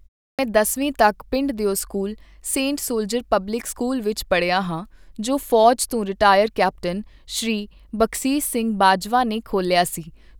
ਮੈਂ ਦਸਵੀਂ ਤੱਕ ਪਿੰਡ ਦਿਓ school Saint Soldier public school ਵਿੱਚ ਪੜ੍ਹਿਆ ਹਾਂ ਜੋ ਫੋਜ਼ ਤੋਂ ਰਿਟਾਇਰ ਕੈਪਟਨ ਸ.ਬਖ਼ਸੀਸ਼ ਸਿੰਘ ਬਾਜਵਾ ਨੇ ਖੋਲ੍ਹਿਆ ਸੀ